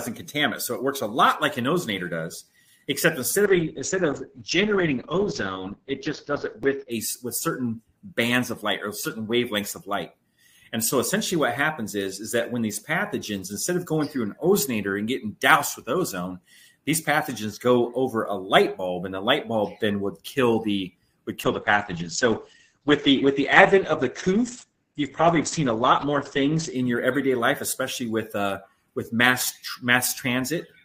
contaminants. So it works a lot like an ozonator does, except instead of instead of generating ozone, it just does it with a with certain bands of light or certain wavelengths of light. And so essentially what happens is is that when these pathogens instead of going through an ozonator and getting doused with ozone, these pathogens go over a light bulb and the light bulb then would kill the would kill the pathogens. So with the with the advent of the coof, you've probably seen a lot more things in your everyday life, especially with uh, with mass mass transit